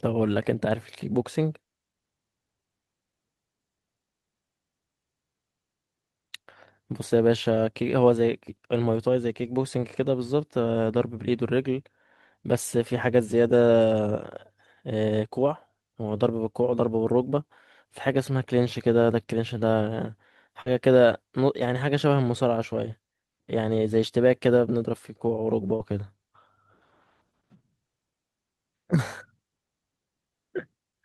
طب اقول لك انت عارف الكيك بوكسنج بص يا باشا كي... هو زي كي- الماي تاي زي كيك بوكسنج كده بالظبط آه، ضرب بالايد والرجل بس في حاجات زياده آه، كوع هو ضرب بالكوع وضرب بالركبه في حاجه اسمها كلينش كده ده الكلينش ده حاجه كده نو- يعني حاجه شبه المصارعه شويه يعني زي اشتباك كده بنضرب في كوع وركبه وكده